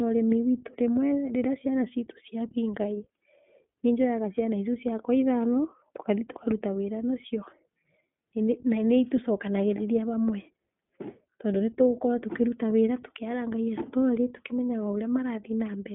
ũrĩmiti witũ rĩmwe rĩrĩa ciana citũ ciabinga ĩ,nĩnjoyaga ciana icu ciakwa ithaano, tũkathi tũkaruta wĩra nacio na nĩitũcokanagĩrĩria hamwe tondũ nĩtũgũkorwo tũkĩruta wĩra tũkĩarangagia storĩ, tũkĩmenyaga ũrĩa marathi na mbere.